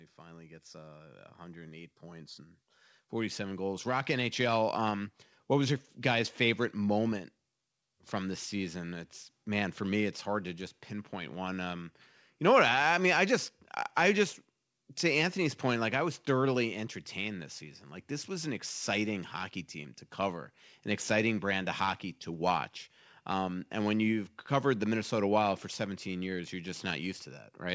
he finally gets uh, 108 points and 47 goals." Rock NHL. Um, what was your guys' favorite moment from the season? It's man, for me, it's hard to just pinpoint one. Um, you know what? I, I mean, I just, I just, to Anthony's point, like I was thoroughly entertained this season. Like this was an exciting hockey team to cover, an exciting brand of hockey to watch. Um, and when you've covered the Minnesota Wild for 17 years, you're just not used to that, right?